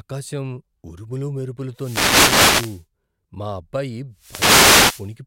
ఆకాశం ఉరుములు, మెరుపులతో నిండిపోయినప్పుడు మా అబ్బాయి భయంతో